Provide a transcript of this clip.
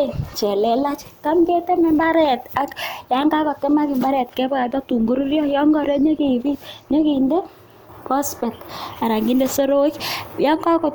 che lelach, tam ketemei imbaaret atyo yon kakotemak imbaaret kebwa tatuun koruryo, tuun kakoruryo nyikinde phpsphate anan nyikinde soroik, yon kakotwoo,